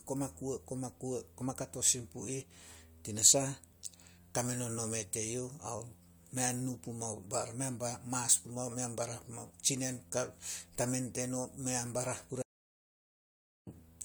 koma kuo- koma kuo. Koma kato sin pu ih, tinasah kame nomo nome teyouh, mei a barah pumao. Tsinen, tamen teno, mei an barah puria